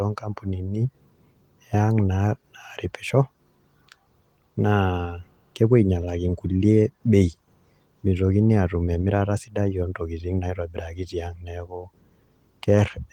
nkampunini e ang' naaripisho naa kepuo ainyalaki nkulie bei meitokini atum emirata sidai naitobiriaki ti ang' neeku keer